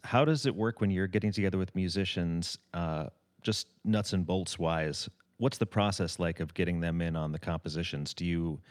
How does it work when you're getting together with musicians, uh, just nuts and bolts wise, what's the process like of getting them in on the compositions? Do you